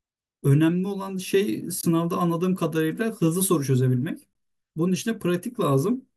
önemli olan şey sınavda anladığım kadarıyla hızlı soru çözebilmek. Bunun için de pratik lazım.